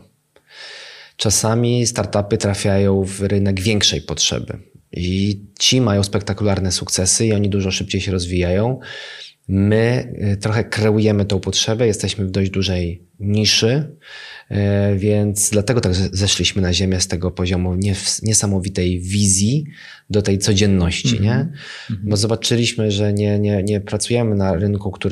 Czasami startupy trafiają w rynek większej potrzeby i ci mają spektakularne sukcesy i oni dużo szybciej się rozwijają. My e, trochę kreujemy tą potrzebę, jesteśmy w dość dużej niszy, e, więc dlatego tak zeszliśmy na ziemię z tego poziomu niesamowitej wizji do tej codzienności, mm-hmm. nie? Mhm. Bo zobaczyliśmy, że nie, nie, nie pracujemy na rynku,